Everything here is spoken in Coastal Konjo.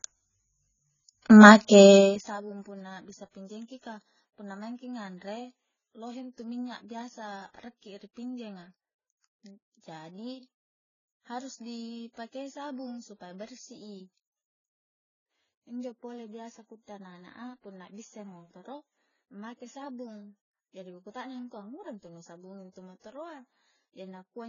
make sabung punna bissa pinjeng ki ka punna maingki nganre lohe intu minnya biasa a'rakki ri pinjenga jadi harus dipakei sabung supaya bersi i injo pole biasa ku itte anana'a punna bissa i motoro ammake i sabung jari ku kutaknang i angkua ngura intu nu sabungi intu motoroa jari nakua